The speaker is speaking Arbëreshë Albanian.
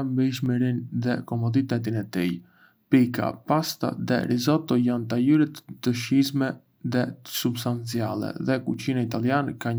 larmishmërinë dhe komoditetin e tij. Pica, pasta dhe risotto janë tajuret të shijshme dhe të substanciale, dhe kuzhina italiane ka